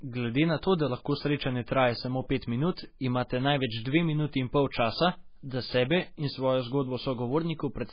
Glede na to, da lahko srečanje traja samo pet minut, imate največ dve minuti in pol časa, da sebe in svojo zgodbo sogovorniku